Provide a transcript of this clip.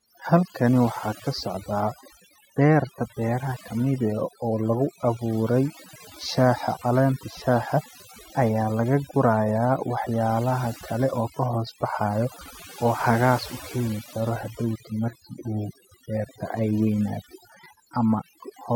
Halkani waxaa ka socdaa beerta beeraha kamid eh oo lagu awuuray shaaha, caleenta shaaha ayaa laga guraayaa wax yaalaha kale oo ka hoos baxaayo oo hagaas u keeni karo hadhoow ti marki uu beerta ay weeynaato ama hoos